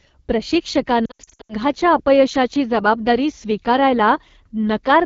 प्रशिक्षकानं संघाच्या अपयशाची जबाबदारी स्वीकारायला नकार